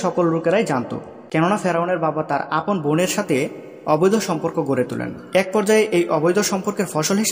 সকল লোকেরাই জানত কেননা ফেরাউনের বাবা তার আপন বোনের সাথে অবৈধ সম্পর্ক গড়ে তোলেন এক পর্যায়ে এই অবৈধ সম্পর্কের ফসল